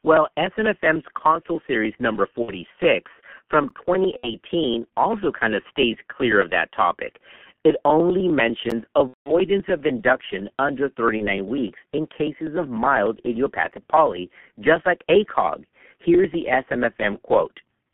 Well, SMFM's Consult Series number 46 from 2018 also kind of stays clear of that topic. It only mentions avoidance of induction under 39 weeks in cases of mild idiopathic poly, just like ACOG. Here's the SMFM quote.